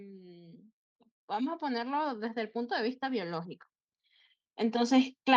mm, vamos a ponerlo desde el punto de vista biológico. Entonces, claro,